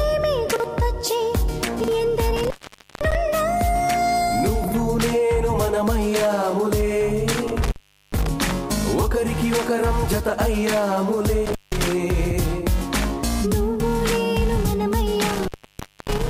మనమయ్యాములే ఒకరికి ఒకరం జత అయ్యాములే